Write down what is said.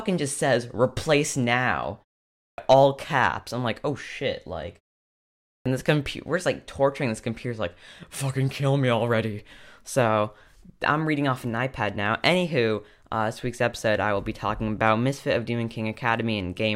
just says replace now all caps. I'm like, oh shit, like, fucking this computer, we're just like torturing this computer's like, fucking kill me already. So, I'm reading off an iPad now. Anywho, uh, this week's episode, I will be talking about Misfit of Demon King Academy and